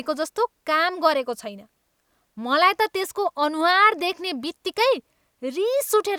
भनेजस्तो काम गरेका छैन। मलाई त त्यसको अनुहार देख्ने बित्तिकै रिस उठेर